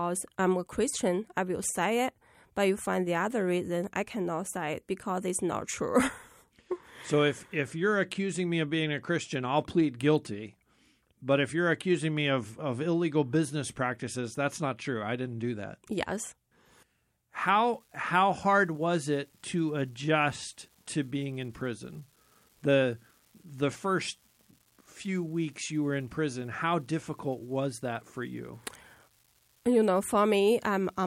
I'm a Christian, I will say it, but you find the other reason, I cannot say it because it's not true. so if, if you're accusing me of being a Christian, I'll plead guilty. But if you're accusing me of, of illegal business practices, that's not true. I didn't do that. Yes. How how hard was it to adjust to being in prison? The the first few weeks you were in prison, how difficult was that for you? You know, for me, I'm a